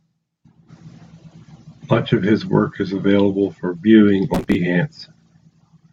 Much of his work is available for viewing on Behance.